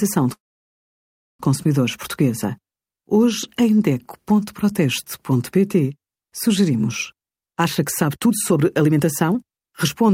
de consumidores portuguesa. Hoje, em DECO.proteste.pt, sugerimos: Acha que sabe tudo sobre alimentação? Responda